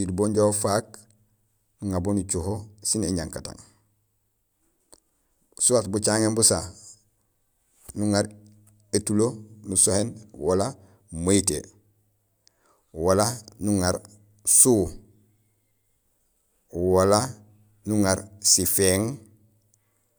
bo inja ufaak nuŋa bo nucoho sin éñankatang, soit bucaŋéén busa nuŋaar étulo nusohéén wala mayitee wala nuŋaar suu wala nuŋar sifééŋ,